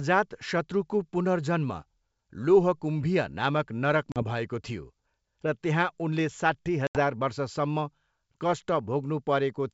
अजातशत्रुको पुनर्जन्म 'लोहकुम्भिय' नामक नरकमा भएको थियो र त्यहाँ उनले साट्ठी हजार वर्षसम्म कष्ट भोग्नुपरेको